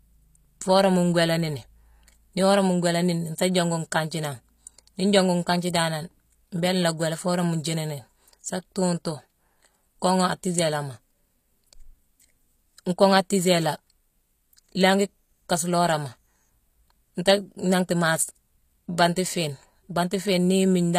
foo worama ngwéélé nini. Nii worama ngwéélé nini, nsaa jongu nkanji nangh. Nii njongu nkanji danane, mbééla nlaa gwéélé foo worama njiini ni, sa tuungtu, kooghé a tiiséléma. Nkooghé a tiisélé, langhi kaasulorama, ntéé nanghti mass banti fiina. Banti fiina ni mmiigne